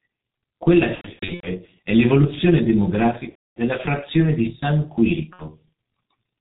Quella che segue è l'evoluzione demografica della frazione di San Quirico.